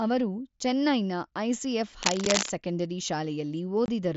ಅವರು ಚೆನ್ನೈನ ICF higher secondary ಶಾಲೆಯಲ್ಲಿ ಓದಿದರು.